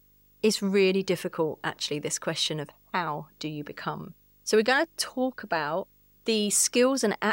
It's really difficult, actually, this question of how do you become. So, we're going to talk about the skills and